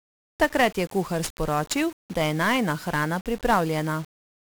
Takrat je kuhar sporočil, da je najina hrana pripravljena.